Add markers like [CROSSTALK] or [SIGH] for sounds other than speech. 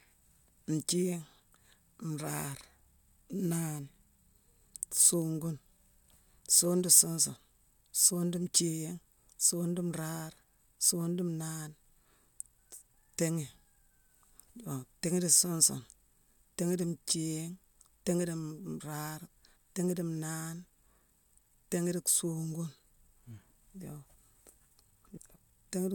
nthiigh, nraare, nnaane, songune, songune dii suune, songune dii nthiigh, songune dii nraare, songune dii nnaane, tééghi. [HESITATION] yoo tééghi dii suun sune, tééghi dii nthiigh, tééghi dii nraaare, tééghi dii nnaane, tééghi dii songune, yoo tééghi